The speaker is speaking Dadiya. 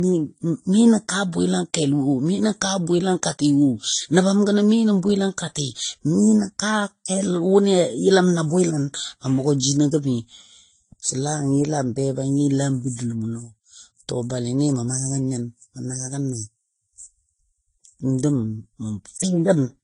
mi nə kaa bwɨlankel wo mi nə kaa bwɨlang kato wo, nəbam gənɔ mi nə bwɨlang katɨ mi nə kaa kel wʊnɨ a yəlam na bwɨlan a mʊgo jinɔ gəmi səla n yəla be ba yɨlan bou dul mʊnɔ to balɨ nɨ mə maa gən nyin? Mə naa gən naa, n dəng n fɨ gən,